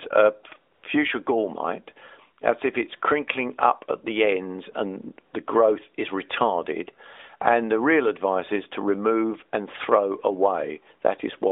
a fuchsia gallmite, as if it's crinkling up at the ends and the growth is retarded. And the real advice is to remove and throw away. That is what